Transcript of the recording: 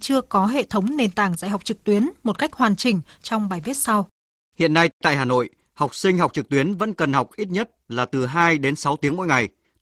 chưa có hệ thống nền tảng dạy học trực tuyến một cách hoàn chỉnh trong bài viết sau. Hiện nay tại Hà Nội, học sinh học trực tuyến vẫn cần học ít nhất là từ 2 đến 6 tiếng mỗi ngày,